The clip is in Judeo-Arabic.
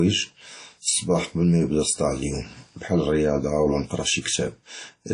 פִיּוּסְבַּاح קְבַל מַא יִבְדָּא צְדַאג הַיּוּם בְּחַל הַרִיַאדָה וְלָא נִקְרָא שִי קִתָּאב, הַדֶא